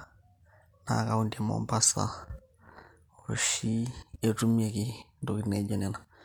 naa kaunti e mombasa oshi etumieki intokitin naijo nena